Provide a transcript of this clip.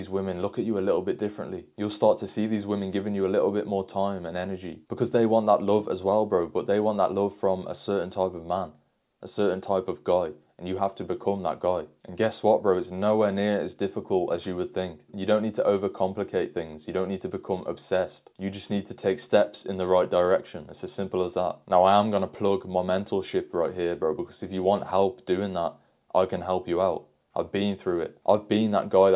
women look at you a little bit differently. You'll start to see these women giving you a little bit more time and energy because they want that love as well, bro. But they want that love from a certain type of man, a certain type of guy and you have to become that guy. And guess what, bro? It's nowhere near as difficult as you would think. You don't need to overcomplicate things. You don't need to become obsessed. You just need to take steps in the right direction. It's as simple as that. Now, I am going to plug my mentorship right here, bro, because if you want help doing that, I can help you out. I've been through it. I've been that guy